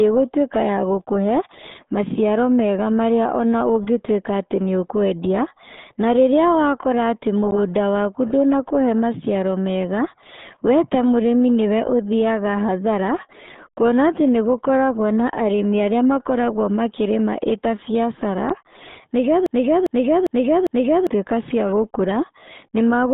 ndĩgũtuĩka ya gũkũhe, maciaro mega marĩa ona ũngĩtuĩka atĩ nĩũkwendia, na rĩrĩa wakora atĩ mũgũnda waku ndũnakũhe maciaro mega, we ta mũrĩmi nĩwe ũthiaga hathara, kuona atĩ nĩgũkoragwo na arĩmi arĩa makoragwo makĩrĩma ĩ ta biacara, nĩgetha cigũtuĩka cia gũkũra,